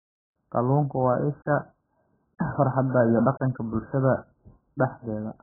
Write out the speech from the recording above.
Kalluunku waa isha farxadda iyo dhaqanka bulshada dhexdeeda.